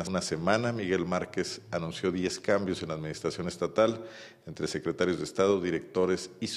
apenas una semana, Miguel Márquez anunció 10 cambios en la Administración Estatal entre secretarios de Estado, directores y